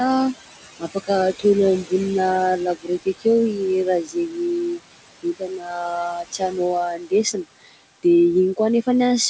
afaka ataonao amboninà laborety akeo i raha zaigny entana tianao andesina de iny koa anefany a sy